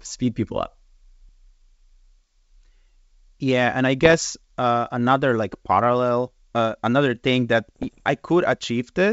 speed people up. Yeah, and I guess uh, another like parallel, uh, another thing that I could achieve